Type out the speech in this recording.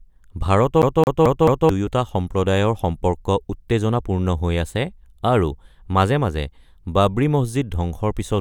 ভাৰতৰ দুয়োটা সম্প্ৰদায়ৰ সম্পৰ্ক উত্তেজনাপূৰ্ণ হৈ আছে আৰু মাজে মাজে বাবৰি মছজিদ ধ্বংসৰ পিছত